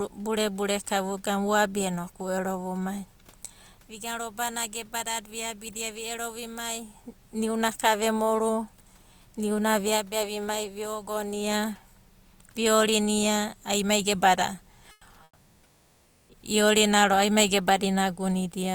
burebure ka vuabia inoku vu ero vumai. Viga robana gebada a'ada viabidia vi ero vimai, niuna ka ve moru, niuna viabia vimai viogonia, viorinia ai ema gebada, iorina ro'ava ema gebada inagunidia